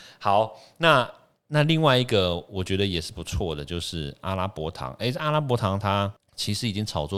好，那那另外一个我觉得也是不错的，就是阿拉伯糖。哎，阿拉伯糖它。其实已经炒作